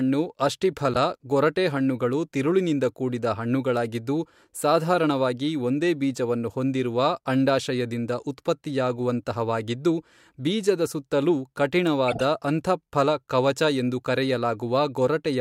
ಅಷ್ಟಿಫಲ ಗೊರಟೆಹಣ್ಣುಗಳು ತಿರುಳಿನಿಂದ ಕೂಡಿದ ಹಣ್ಣುಗಳಾಗಿದ್ದು ಸಾಧಾರಣವಾಗಿ ಒಂದೇ ಬೀಜವನ್ನು ಹೊಂದಿರುವ ಅಂಡಾಶಯದಿಂದ ಉತ್ಪತ್ತಿಯಾಗುವಂತಹವಾಗಿದ್ದು ಬೀಜದ ಸುತ್ತಲೂ ಕಠಿಣವಾದ ಅಂತಃಫಲಕವಚ ಎಂದು ಕರೆಯಲಾಗುವ ಗೊರಟೆಯ